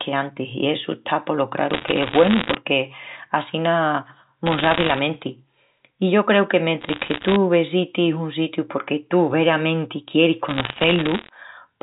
que antis i essu está polo craru que es güenu porque assina mos s’abri la menti. I yo creu que mentris que tú vesitis un sitiu porque tú veramenti quieris conocé-lu